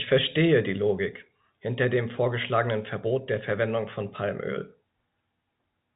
verstehe die Logik hinter dem vorgeschlagenen Verbot der Verwendung von Palmöl.